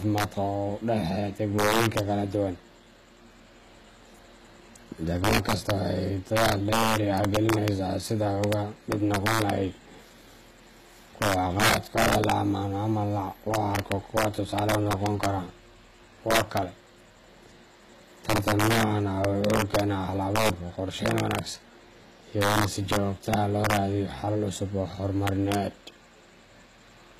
caafimaad qaba oo u dhexeeya degmooyinka kala duwan. Degmo kasta waxay dadaal dheeri ah gelinaysaa sidii ay uga mid noqon lahayd kuwa waxqabadkooda la amaano ama loo arko kuwo tusaale u noqon kara kuwa kale. Tartan noocan ah wuxuu keenaa hal abuur, qorsheyn wanaagsan, iyo in si joogto ah loo raadiyo xalal cusub oo horumarineed.